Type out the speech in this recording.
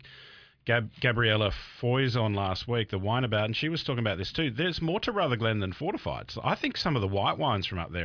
Gab- Gabriella Foy's on last week, the wine about, and she was talking about this too. There's more to Rutherglen than fortified. So I think some of the white wines from up there